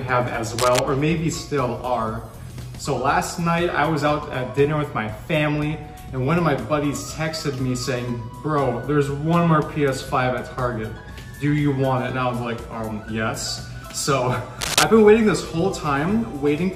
have as well, or maybe still are. So last night, I was out at dinner with my family, and one of my buddies texted me saying, bro, there's one more PS5 at Target. Do you want it? And I was like, um, yes. So I've been waiting this whole time, waiting